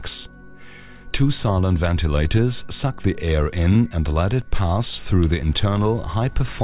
X. Two silent ventilators suck the air in and let it pass through the internal high-performance